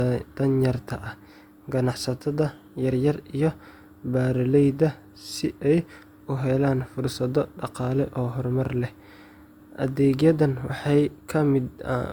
danyarta ah, ganacsatada yaryar, iyo beeraleyda si ay u helaan fursado dhaqaale oo horumar leh. Adeegyadan waxaa